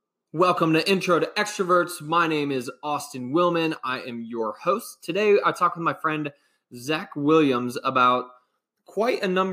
Welcome to Intro to Extroverts. My name is Austin Willman. I am your host. Today, I talked with my friend Zach Williams about quite a number